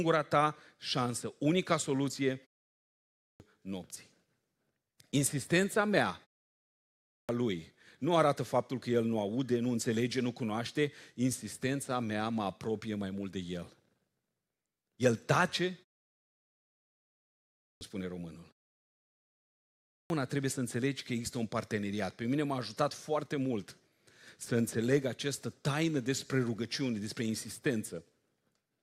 ta șansă, unica soluție de nopții. Insistența mea Lui nu arată faptul că El nu aude, nu înțelege, nu cunoaște, insistența mea mă apropie mai mult de El. El tace spune românul. trebuie să înțelegi că există un parteneriat. Pe mine m-a ajutat foarte mult să înțeleg această taină despre rugăciune, despre insistență